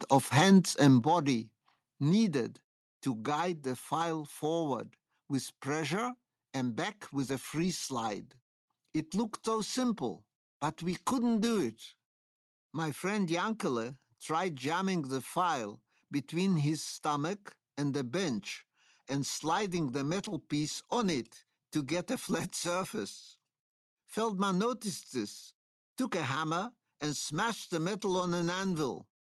of hands and body needed to guide the file forward with pressure and back with a free slide. It looked so simple, but we couldn't do it. My friend Yankele tried jamming the file between his stomach and the bench and sliding the metal piece on it to get a flat surface. Feldman noticed this, took a hammer, and smashed the metal on an anvil.